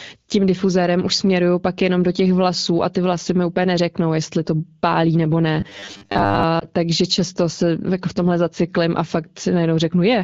tím difuzérem už směruju pak jenom do těch vlasů a ty vlasy mi úplně neřeknou, jestli to pálí nebo ne. A, takže často se jako v tomhle zacyklim a fakt si najednou řeknu, je,